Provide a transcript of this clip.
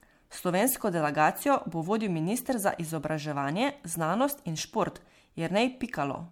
Slovensko delegacijo bo vodil minister za izobraževanje, znanost in šport Jernej Pikalo.